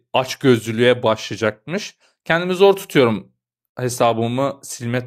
açgözlülüğe başlayacakmış. Kendimi zor tutuyorum hesabımı silme